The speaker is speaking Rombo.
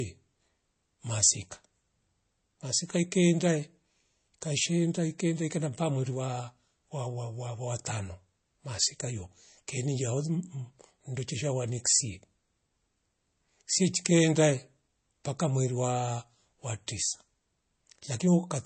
masika masika ikaenda kasheenda ikaenda ikaenda mpaka mweru wa- wa- wa- wa- wa- watano masika yo keni njiaoli mh ndochisha wanikisie sie chikeenda mpaka mweru wa tisa lakini uko